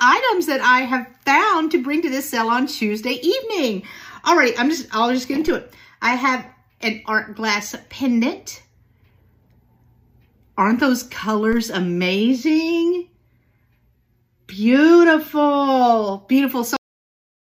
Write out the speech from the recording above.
items that I have found to bring to this sale on Tuesday evening. All right, I'm just, I'll just get into it. I have an art glass pendant. Aren't those colors amazing? Beautiful, beautiful. So